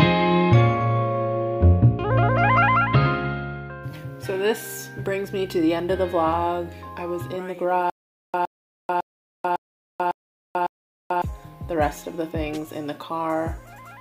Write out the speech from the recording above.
brings me to the end of the vlog. I was in the garage the rest of the things in the car.